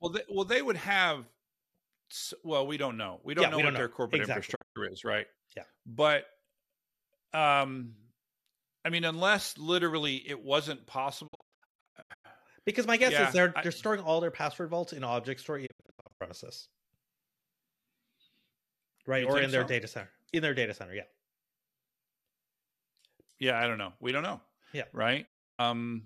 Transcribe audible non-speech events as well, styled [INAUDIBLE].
Well, they, well, they would have. Well, we don't know. We don't yeah, know we don't what know. their corporate exactly. infrastructure is, right? Yeah. But um, I mean, unless literally it wasn't possible. [SIGHS] Because my guess yeah, is they're I, they're storing all their password vaults in object store, even if it's on premises, right? Or in their so? data center. In their data center, yeah. Yeah, I don't know. We don't know. Yeah. Right. Um,